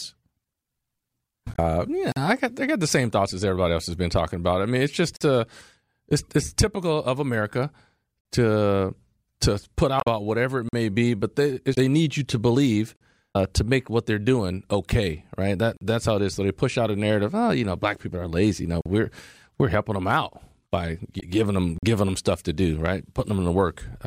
uh, yeah, I got I got the same thoughts as everybody else has been talking about. I mean, it's just a, uh, it's it's typical of America to to put out about whatever it may be, but they, it's they need you to believe uh, to make what they're doing okay, right? That that's how it is. So they push out a narrative. Oh, you know, black people are lazy. No, we're we're helping them out by g- giving them giving them stuff to do, right? Putting them in the work.